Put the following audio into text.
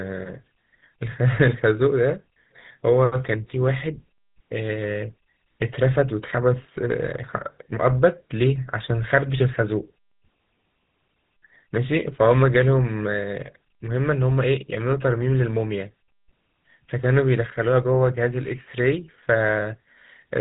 آه، الخ- الخازوق ده هو كان في واحد آه، اترفد واتحبس آه، خ- مؤبد ليه عشان خربش الخازوق ماشي فهم جالهم آه، مهمة ان هم ايه يعملوا ترميم للموميا فكانوا بيدخلوها جوه جهاز الاكس راي